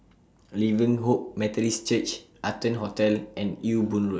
Living Hope Methodist Church Arton Hotel and Ewe Boon Road